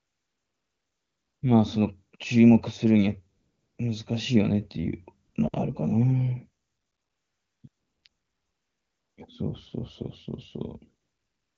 まあその注目するには難しいよねっていうのはあるかな。そうそうそうそうそ